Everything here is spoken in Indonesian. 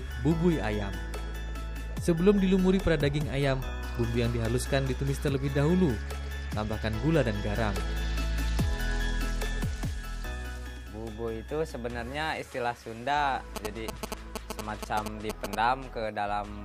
bubui ayam. Sebelum dilumuri pada daging ayam, Bumbu yang dihaluskan ditumis terlebih dahulu. Tambahkan gula dan garam. Bubu itu sebenarnya istilah Sunda. Jadi semacam dipendam ke dalam